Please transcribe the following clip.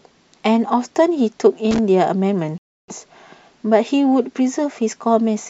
and often he took in their amendments but he would preserve his core message